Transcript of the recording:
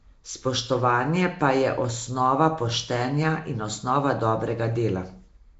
Spoštovanje pa je osnova poštenja in osnova dobrega dela.